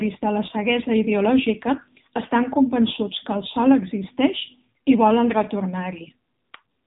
de la ceguesa ideològica estan convençuts que el Sol existeix i volen retornar-hi.